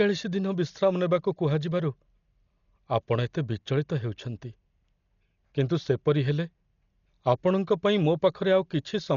ଦିନ ବିଶ୍ରାମ ନେବାକୁ କୁହାଯିବାରୁ ଆପଣ ଏତେ ବିଚଳିତ ହେଉଛନ୍ତି, କିନ୍ତୁ ସେପରି ହେଲେ ଆପଣଙ୍କ ପାଇଁ ମୋ ପାଖରେ ଆଉ କିଛି